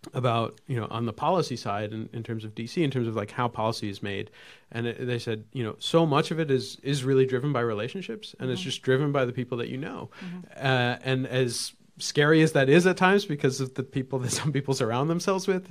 about you know on the policy side in, in terms of DC in terms of like how policy is made and it, they said you know so much of it is is really driven by relationships and mm-hmm. it's just driven by the people that you know mm-hmm. uh, and as scary as that is at times because of the people that some people surround themselves with